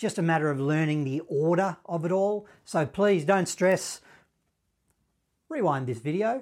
just a matter of learning the order of it all. So please don't stress. Rewind this video